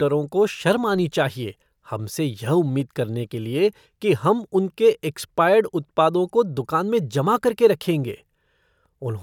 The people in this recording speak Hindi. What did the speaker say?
को शर्म आनी चाहिए हमसे यह उम्मीद करने के लिए कि हम उनके एक्सपायर्ड उत्पादों को दुकान में जमा करके रखेंगे।